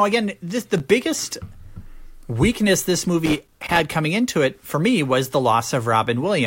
again, this, the biggest weakness this movie had coming into it for me was the loss of Robin